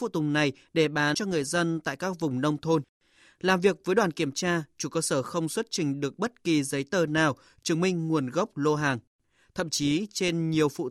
phụ tùng này để bán cho người dân tại các vùng nông thôn. Làm việc với đoàn kiểm tra, chủ cơ sở không xuất trình được bất kỳ giấy tờ nào chứng minh nguồn gốc lô hàng. Thậm chí trên nhiều phụ